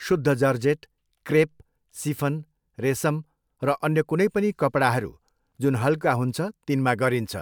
शुद्ध georgette, crepe, chiffon, रेसम र अन्य कुनै पनि कपडाहरू, जुन हल्का हुन्छ तिनमा गरिन्छ,